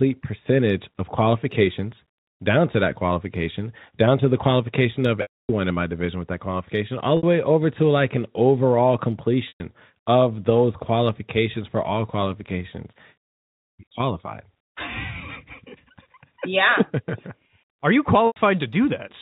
percentage of qualifications down to that qualification, down to the qualification of everyone in my division with that qualification, all way over to like an overall completion of those qualifications for all qualifications. Qualified. yeah. Are you qualified to do that,